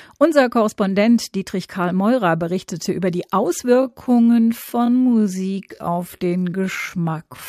Unser Korrespondent Dietrich Karl Meurer berichtete über die Auswirkungen von Musik auf den Geschmack